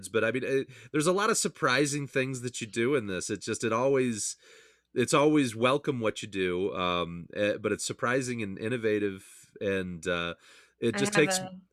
but I mean it, there's a lot of surprising things that you do in this. It's just it always it's always welcome what you do, um, eh, but it's surprising and innovative, and uh, it just takes a...